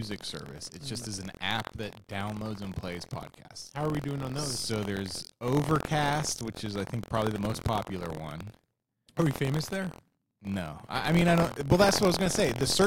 service. It's mm. just as an app that downloads and plays podcasts. How are we doing on those? So there's Overcast, which is I think probably the most popular one. Are we famous there? No, I, I mean I don't. Well, that's what I was gonna say. The searching,